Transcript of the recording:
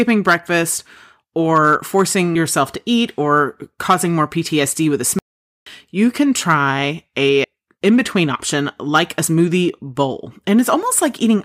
skipping breakfast or forcing yourself to eat or causing more PTSD with a smoothie. You can try a in between option like a smoothie bowl. And it's almost like eating